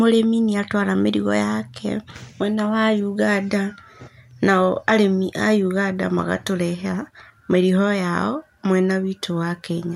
mũrĩmi nĩatwara mĩrigo yake mwena wa Uganda, nao arĩmi a Uganda magatũrehera mĩrigo yao mwena witũ wa Kenya.